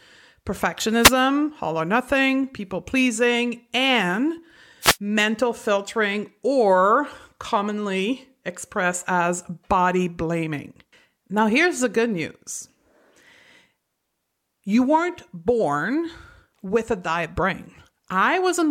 perfectionism, all or nothing, people pleasing, and mental filtering, or commonly expressed as body blaming. Now, here's the good news you weren't born with a diet brain. I wasn't